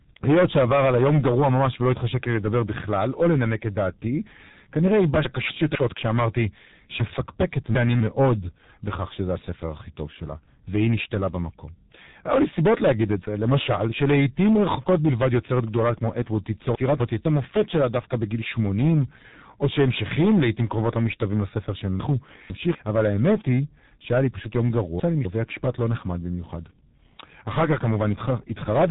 היות שעבר על היום גרוע ממש ולא התחשק לי לדבר בכלל, או לנמק את דעתי, כנראה ייבשתי אותה קשות כשאמרתי שאני מפקפקת מאוד בכך שזה הספר הכי טוב שלה, והיא נשתלה במקום. היו לי סיבות להגיד את זה, למשל, שלעיתים רחוקות בלבד יוצרת גדולה כמו אתווד תיצור את יצירת המופת שלה דווקא בגיל 80, או שהמשכים, לעיתים קרובות לא משתווים לספר שהם המשיכו, אבל האמת היא שהיה לי פשוט יום גרוע ויצא לי משפט לא נחמד במיוחד. אחר כך כמובן התחרדתי